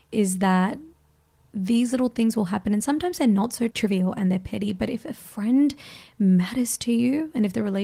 is that these little things will happen. And sometimes they're not so trivial and they're petty, but if a friend matters to you and if the